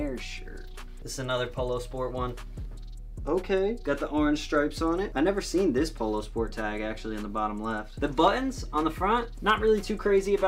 shirt. This is another Polo Sport one. Okay, got the orange stripes on it. I never seen this Polo Sport tag actually in the bottom left. The buttons on the front, not really too crazy about